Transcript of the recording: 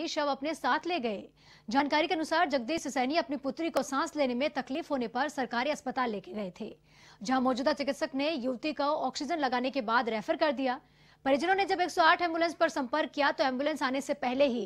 शव अपने साथ ले गए जानकारी के अनुसार जगदीश सैनी अपनी पुत्री को सांस लेने में तकलीफ होने पर सरकारी अस्पताल लेके गए थे जहां मौजूदा चिकित्सक ने युवती को ऑक्सीजन लगाने के बाद रेफर कर दिया परिजनों ने जब 108 एम्बुलेंस पर संपर्क किया तो एम्बुलेंस आने से पहले ही